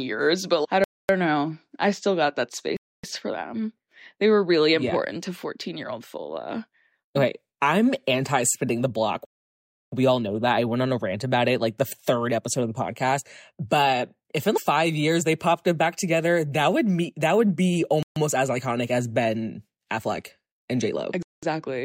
years but i don't know i still got that space for them mm. they were really important yeah. to 14 year old fola okay i'm anti spinning the block we all know that i went on a rant about it like the third episode of the podcast but if in five years they popped it back together that would meet. that would be almost as iconic as ben affleck and j lo exactly